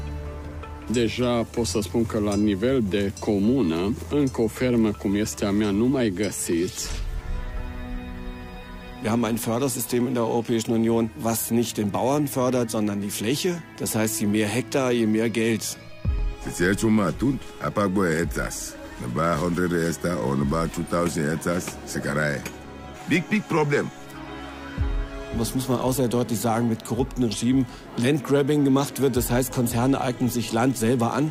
Deja pot să spun că la nivel de comună, încă o fermă cum este a mea nu mai găsiți. Wir haben ein Fördersystem in der Europäischen Union, was nicht den Bauern fördert, sondern die Fläche. Das heißt, je mehr Hektar, je mehr Geld. Das ist ja schon mal tun, aber wo about 100 hectares on about 2000 hectares Sickerei. Big, big problem. Was muss man auch sehr deutlich sagen, mit korrupten Regimen Landgrabbing gemacht wird. Das heißt, Konzerne eignen sich Land selber an,